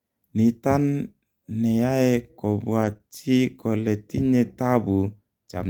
nitan neyae kobwat chi kole tinye tabu